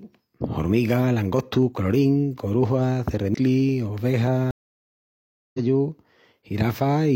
hormiga, langostu, colorín, coruja, cerremicli, oveja, cavallu, girafa i